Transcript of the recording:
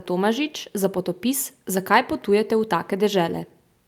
Tomažič za potopis Zakaj potujete v take dežele?